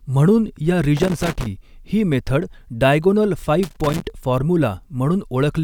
म्हणून या रीज़नसाठी ही method diagonal five point formula म्हणून ओळखली